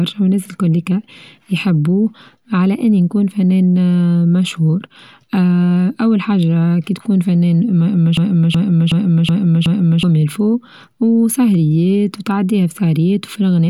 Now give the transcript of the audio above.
برشا والناس الكوليكا يحبوه على إني نكون فنانة مشهور، اه أول حاجة كي تكون فنان مشهور للفو وسهريات وتعديها فسهريات وفي الغناء،